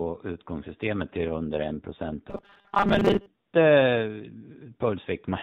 på utgångssystemet till under 1%. Och, ja, men lite puls fick man i